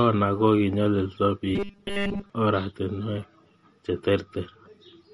korono ko kinyalilso piik eng' orotinwek che terter.